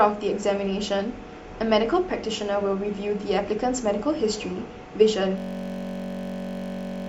of the examination a medical practitioner will review the applicant's medical history vision